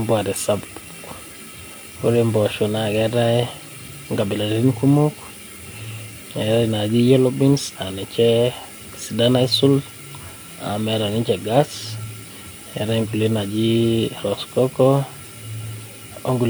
sapuk ore impoosho naa keetae inkabilaritin kumok eetae inaaji yellow beans aninche isidan aisul amu meeta ninche gas neetae inkulie naaji rosecoco onkulie